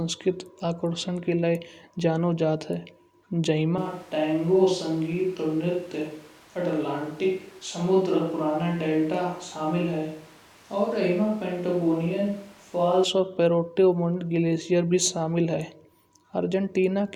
संस्कृति आकर्षण के लिए जानो जात है। जय मा टैंगो संगीत, अटलांटिक समुद्र पुराना डेल्टा शामिल है। और ए मा पल्टागोनिया माउंट ग्लेशियर भी शामिल है। अर्जेंटीना